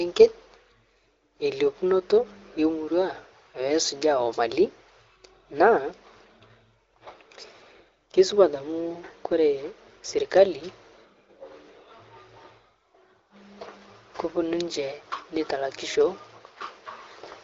eokerenket eilepunotoo emurua peesuja emalii naa keisupat amu kore sirkali koponuu ninshe neitalakisho